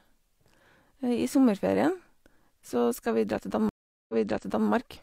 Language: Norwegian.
I sommerferien så skal vi dra til Danmark.